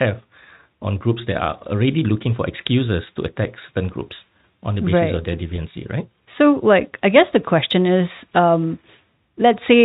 have on groups that are already looking for excuses to attack certain groups on the basis right. of their deviancy, right? So, like, I guess the question is um, let's say